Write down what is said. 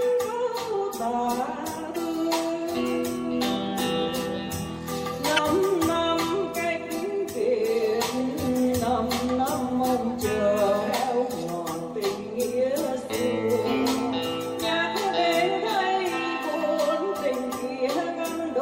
đâu ta